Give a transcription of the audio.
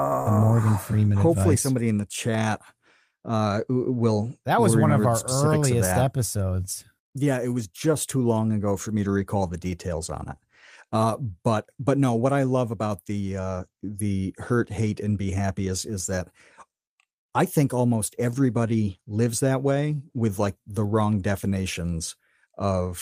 the Morgan Freeman. Hopefully, advice. somebody in the chat uh, will. That was will one of our earliest of episodes. Yeah, it was just too long ago for me to recall the details on it. Uh, but but no, what I love about the uh, the hurt, hate, and be happy is is that I think almost everybody lives that way with like the wrong definitions of